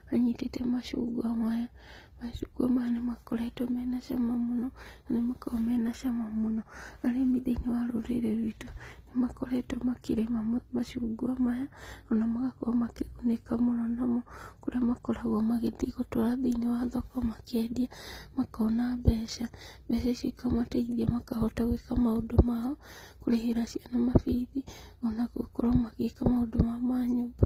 anyitĩte macungwa maya. Macungwa maya nĩmakoretwo mena cama mũno, nĩmakoragwo mena cama mũno. Arĩmi thĩinĩ wa rũrĩrĩ ruitũ, nĩmakoretwo makĩrĩma macungwa maya, ona magakorwo makĩgunĩka mũno mũno, kũrĩa makoragwo magĩthiĩ gũtwara thĩinĩ wa thoko, makendia, makona mbeca, mbeca icio ikamataithia makahota gwĩka maũndũ mao, kũrĩhĩra ciana mabithi, ona gũkorwo magĩka maũndũ mao ma nyũmba.